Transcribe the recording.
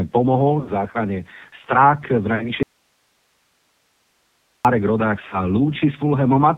pomohol záchrane strák v najvyššej Marek Rodák sa lúči s Fulhamom a